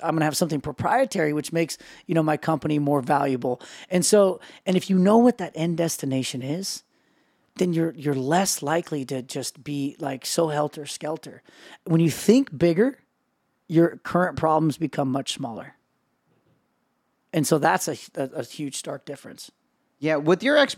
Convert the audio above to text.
I'm gonna have something proprietary, which makes you know my company more valuable. And so, and if you know what that end destination is, then you're you're less likely to just be like so helter skelter. When you think bigger your current problems become much smaller. And so that's a, a, a huge stark difference. Yeah, with your